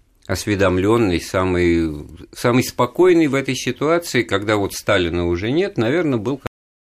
осведомленный, самый, самый спокойный в этой ситуации, когда вот Сталина уже нет, наверное, был как